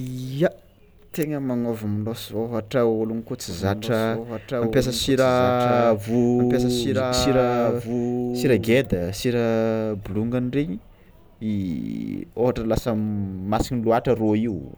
Ya tegna mangnôva môlô ôhatra ologno koa tsy zatra mampiasa sira vo-sira geda sira bolongany rengny i ôhatra lasa masigna loatra rô io